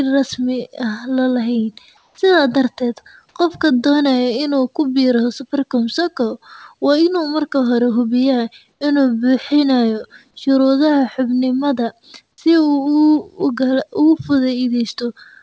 rasmi ah lalaheyn, sidhaa darded qofka donayo inu kubiro safaricom sacco waa inu marki hore u hubiya inu buxinayo sharudaha xubinnimada sidha uu oga faideyso